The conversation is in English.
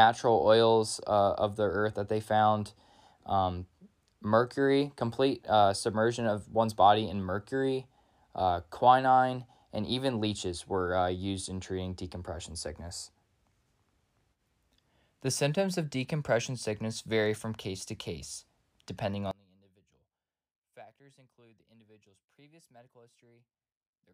natural oils uh, of the earth that they found, um, mercury, complete uh, submersion of one's body in mercury, uh, quinine, and even leeches were uh, used in treating decompression sickness. The symptoms of decompression sickness vary from case to case, depending on the individual. Factors include the individual's previous medical history, their